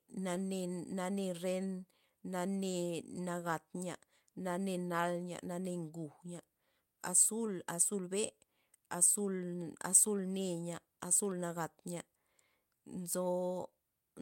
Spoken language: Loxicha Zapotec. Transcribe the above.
nane'-nane' ren nane' nagat nya nane' nal nya nane' nguj nya azul azul be' azul- azul ne nya azul nagat nya nzo-